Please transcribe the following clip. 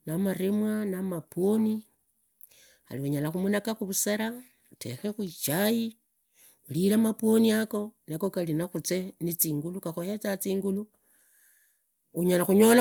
namaremwa, namabwoni, khari unyala khumunagakhu vusera, utekhekhu ichai, ulire mabwoni yago. yago gari nakhuzee nazingulu, gakhueza zingulu unyala khanyola